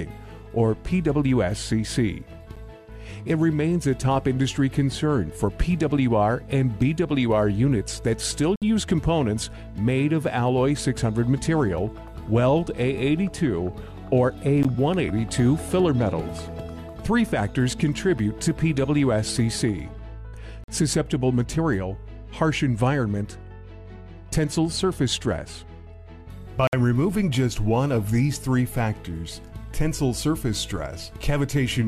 or PWSCC. It remains a top industry concern for PWR and BWR units that still use components made of alloy 600 material, weld A82, or A182 filler metals. Three factors contribute to PWSCC susceptible material, harsh environment, tensile surface stress. By removing just one of these three factors, tensile surface stress, cavitation